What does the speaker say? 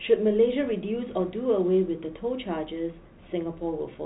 should Malaysia reduce or do away with the toll charges Singapore will follow